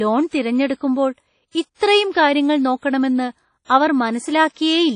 Loan തിരഞ്ഞെടുക്കുമ്പോൾ ഇത്രയും കാര്യങ്ങൾ നോക്കണമെന്ന് അവർ മനസ്സിലാക്കിയേയില്ല!